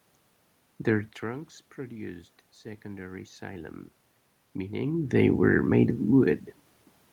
Their trunks produced secondary xylem, meaning they were made of wood.